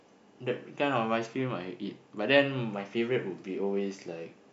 that kind of ice-cream I eat but then my favourite will be always like